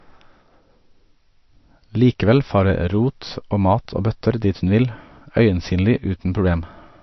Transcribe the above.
Likevel farer rot og mat og bøtter dit hun vil, øyensynlig uten problem.